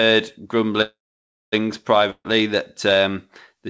heard grumblings privately that um, they